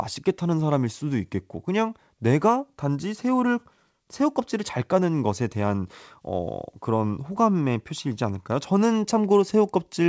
맛있게 타는 사람일 수도 있겠고, 그냥 내가 단지 새우를 새우 껍질을 잘 까는 것에 대한 어 그런 호감의 표시이지 않을까요? 저는 참고로 새우 껍질